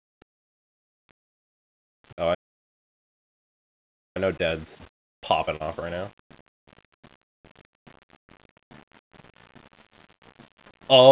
Oh, I know Dead's popping off right now. All